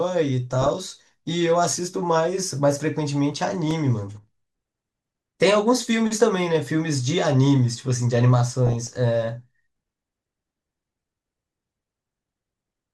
herói e tals. E eu assisto mais, mais frequentemente anime, mano. Tem alguns filmes também, né? Filmes de animes, tipo assim, de animações. É...